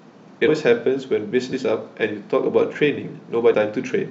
it always happens when business is up and you talk about training nobody time to train